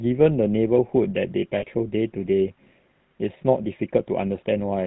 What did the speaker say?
given the neighbourhood that they patrol day to day it's not difficult to understand why